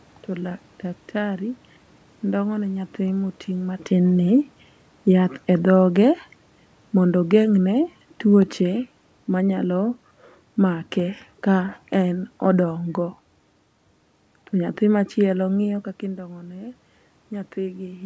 to lak daktari ndong'o ne nyathi moting' matin ni yath e dhoge mondo ogeng'ne tuoche manyalo make ka en odongo. Nyathi machielo ng'iyo kaki ndong'o ne nyathi gi